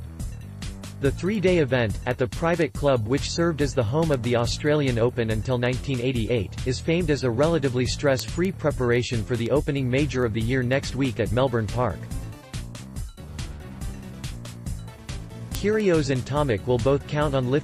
The three-day event, at the private club which served as the home of the Australian Open until 1988, is famed as a relatively stress-free preparation for the opening major of the year next week at Melbourne Park. Kyrgios and Tomic will both count on